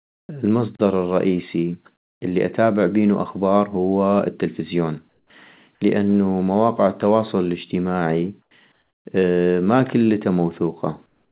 المصدر الرئيسي الي أتابع بينو اخبار هو التلفزيون - لانو مواقع التواصل الاجتماعي ماكلتا موثوقة